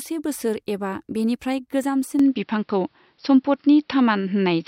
जौसे बोसोर एबा बेनिफ्राय गोजामसिन बिफांखौ सम्फदनि थामान होनाय